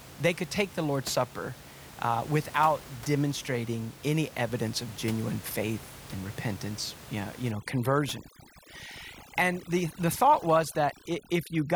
they could take the Lord's Supper uh, without demonstrating any evidence of genuine faith and repentance, you know, you know conversion. And the, the thought was that if you